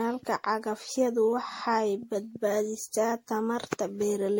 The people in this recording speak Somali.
cagafyada waxay badbaadisaa tamarta beeralayda.